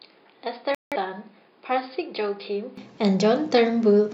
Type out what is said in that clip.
Esther Tan Parsick Joaquim and John Turnbull